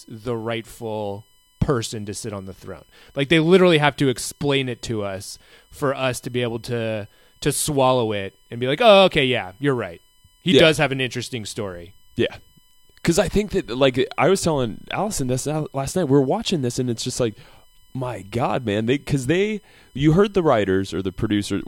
the rightful person to sit on the throne. Like they literally have to explain it to us for us to be able to to swallow it and be like, "Oh, okay, yeah, you're right. He yeah. does have an interesting story." Yeah. Cuz I think that like I was telling Allison this uh, last night we were watching this and it's just like my god, man, they cuz they you heard the writers or the producers,